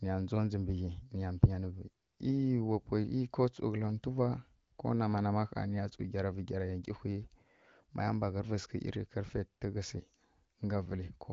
niya ndzondzǝ mbǝ ghi niya mpǝnyanǝvi e wa pwai ko tsu kǝla ntuvwa ko nama nama ɦaa niya tsu gyaravǝ gyaranyi gyuwhi maya mbaghǝrǝvǝ sǝghi ko karfe tǝghǝsi nga vǝli ko